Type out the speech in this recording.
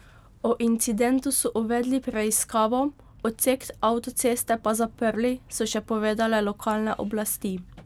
O incidentu so uvedli preiskavo, odsek avtoceste pa zaprli, so še povedale lokalne oblasti.